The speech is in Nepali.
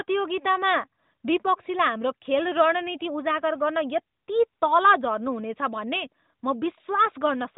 प्रतियोगितामा विपक्षीलाई हाम्रो खेल रणनीति उजागर गर्न यति तल झर्नुहुनेछ भन्ने म विश्वास गर्न